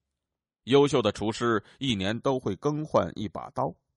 优秀的厨师一年都会更换一把刀，